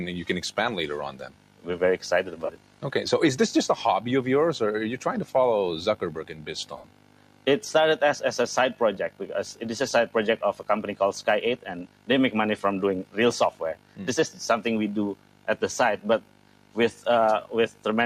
you can expand later on then. We're very excited about it. Okay, so is this just a hobby of yours or are you trying to follow Zuckerberg and Biz Stone? It started as, as a side project because it is a side project of a company called Sky 8 and they make money from doing real software. Mm. This is something we do at the site, but with, uh, with